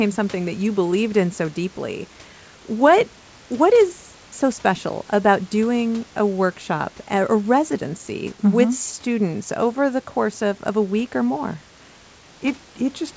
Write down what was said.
something that you believed in so deeply. What what is so special about doing a workshop a residency mm-hmm. with students over the course of, of a week or more? It it just